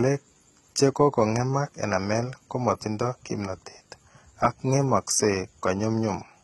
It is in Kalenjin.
che ko kong'emak enamel ko matindo kimnatet ak ng'emakse kony'umny'um .